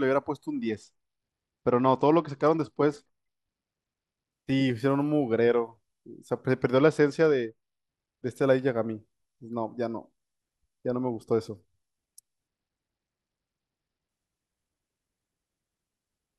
le hubiera puesto un diez Pero no, todo lo que sacaron después, sí, hicieron un mugrero. O sea, se perdió la esencia de, de este Light Yagami. No, ya no, ya no me gustó eso.